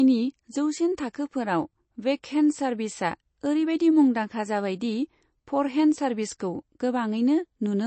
जौसिन थाखोफोराव, बेकहेन्ड सार्भिसा ओरैबायदि मुंदांखा जाबायदि फ'रहेन्ड सार्भिसखौ गोबाङैनो नुनो